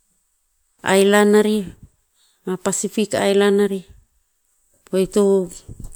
aelan arih. Ma pacific aelan arih. Po o ito